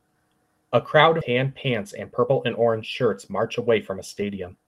A crowd of tan pants and purple and orange shirts march away from a stadium